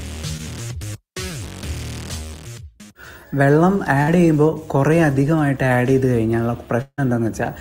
വെള്ളം ആഡ് ചെയ്യുമ്പോൾ കുറേ അധികമായിട്ട് ആഡ് ചെയ്ത് കഴിഞ്ഞാലുള്ള പ്രശ്നം എന്താണെന്ന് വെച്ചാൽ